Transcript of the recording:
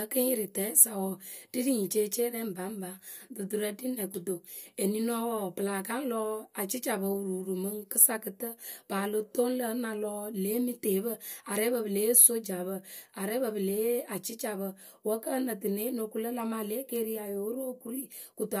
kɨŋyɩrɩtǝyǝ sa wɔɔ, ri rǝ nyiceeceeyǝ rɛ ŋpaŋpa duturǝ ɖi nɛ kɨto? Eninɔ wɔɔ pɨ laa ka ŋ lɔ acicapǝ wuruwuru mɨŋkɨsa kɨtǝ, paa lo toŋ lǝ̈ wǝ́ ŋ na lɔ lě ǝmiteepǝ. Arɛɛpǝ pɨ le yee osojapǝ. Arɛɛpǝ pǝ le ye acicapǝ wǝ́ kǝ́ wǝ́ ŋ nǝ tɨ ŋ ne yee ŋ no ku lǝ̌? La maa lě ekeeri ya yóo ru okorui kɨto